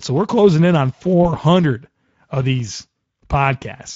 So, we're closing in on 400 of these podcasts,